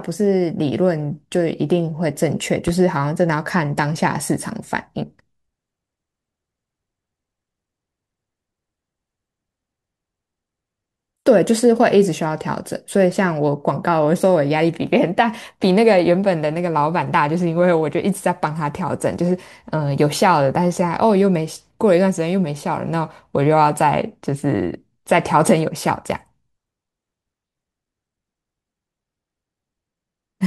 不是理论就一定会正确，就是好像真的要看当下市场反应。对，就是会一直需要调整，所以像我广告，我说我压力比别人大，比那个原本的那个老板大，就是因为我就一直在帮他调整，就是嗯、呃有效的，但是现在哦又没过了一段时间又没效了，那我就要再就是再调整有效这样，